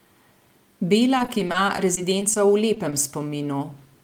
Belak ima rezidenco v lepem spominu.